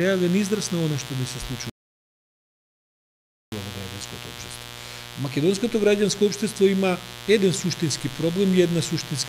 реален израз на она што не се случува во граѓанското општество. Македонското граѓанско општество има еден суштински проблем и една суштинска